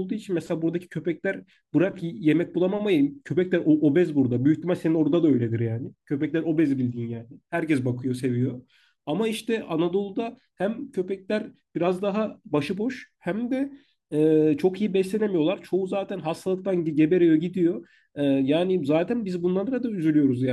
olduğu için mesela buradaki köpekler bırak y- yemek bulamamayı köpekler o- obez burada. Büyük ihtimal senin orada da öyledir yani. Köpekler obez bildiğin yani. Herkes bakıyor, seviyor. Ama işte Anadolu'da hem köpekler biraz daha başıboş hem de e, çok iyi beslenemiyorlar. Çoğu zaten hastalıktan ge- geberiyor gidiyor. E, yani zaten biz bunlara da üzülüyoruz